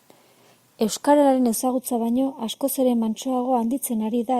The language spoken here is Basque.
Euskararen ezagutza baino askoz ere mantsoago handitzen ari da